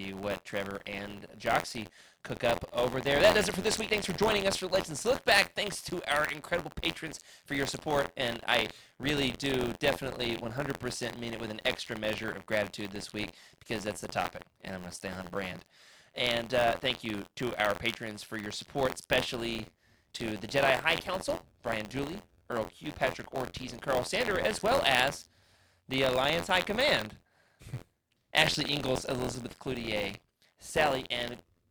what Trevor and Joxie cook up over there. That does it for this week. Thanks for joining us for Legends Look Back. Thanks to our incredible patrons for your support. And I really do definitely 100% mean it with an extra measure of gratitude this week because that's the topic. And I'm going to stay on brand. And uh, thank you to our patrons for your support, especially to the Jedi High Council, Brian Dooley, Earl Q, Patrick Ortiz, and Carl Sander, as well as the Alliance High Command, Ashley Ingalls, Elizabeth Cloutier, Sally Ann